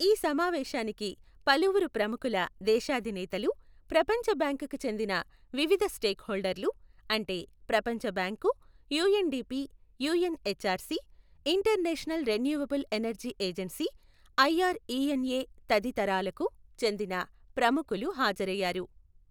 ఈ సమావేశానికి పలువురు ప్రముఖుల, దేశాధినేతలు, ప్రపంచ బ్యాంకుకు చెందిన వివిధ స్టేక్హొల్డర్లు, అంటే ప్రపంచబ్యాంకు, UNDP, UNHCR, International Renewable Energy Agency I R E N తదితరాలకు చెందిన ప్రముఖులు హాజరయ్యారు.